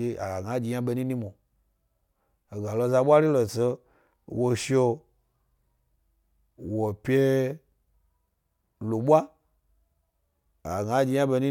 dyi a ga gna dye a dyi yna be mini m. he lo za ɓwari le tsi wo shi’o wo pye lubwa, aga gna a dyi yna be mini